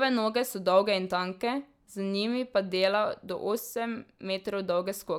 noge so dolge in tanke, z njimi pa dela do osem metrov dolge